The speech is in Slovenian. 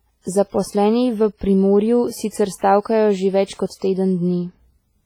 Zaposleni v Primorju sicer stavkajo že več kot teden dni.